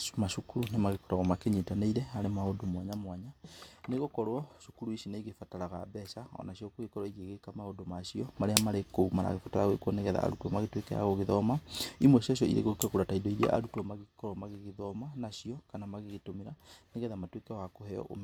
macukuru nĩ magĩkoragwo makĩnyitanĩire harĩ maũndũ mwanya mwanya, nĩ gũkorwo cukuru nĩ igĩbataraga mbeca o nacio gũgĩkorwo igĩgĩka maũndũ macio marĩa marĩ kou maragĩbatara gũgĩkwo nĩgetha arutwo magĩtuke a gũgĩthoma, imwe cia cio irĩ gũkĩgũra ta indo iria arutwo magĩkoragwo magĩgĩthoma nacio kana magĩgĩtũmĩra nĩgetha magĩtuke wa kũheo